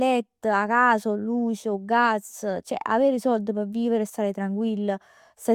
bullett, 'a cas, 'a luce, 'o gas. Ceh avè 'e sord p' vivere, p' sta tranquill, staje